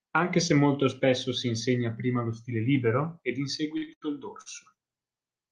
Anche se molto spesso si insegna prima lo stile libero ed in seguito il dorso.